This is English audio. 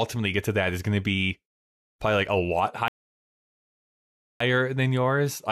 ultimately get to that is going to be probably like a lot higher than yours. I